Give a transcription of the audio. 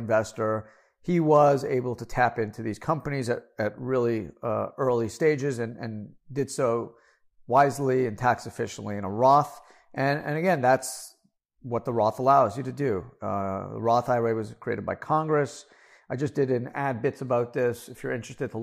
investor, he was able to tap into these companies at, at really uh, early stages and, and did so wisely and tax efficiently in a Roth. And, and again, that's what the Roth allows you to do. Uh, the Roth IRA was created by Congress. I just did an ad bits about this. If you're interested to